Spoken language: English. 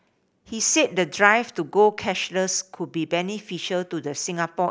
he said the drive to go cashless could be beneficial to the Singapore